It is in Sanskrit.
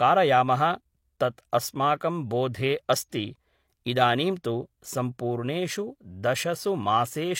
कारयामः तत् अस्माकं बोधे अस्ति इदानीं तु सम्पूर्णेषु दशसु मासेषु